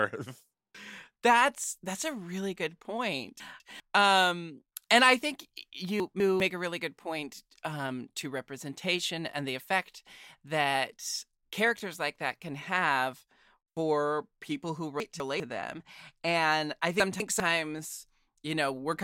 earth. That's that's a really good point. Um, and I think you make a really good point um, to representation and the effect that characters like that can have for people who relate to them. And I think sometimes, you know, we're